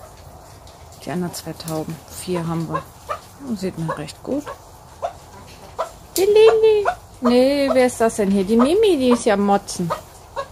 Die anderen zwei Tauben. Vier haben wir. Und oh, sieht man recht gut. Die Lili. Nee, wer ist das denn hier? Die Mimi, die ist ja Motzen.